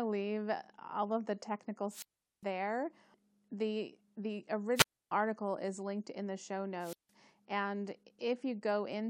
leave all of the technical there. The the original article is linked in the show notes, and if you go into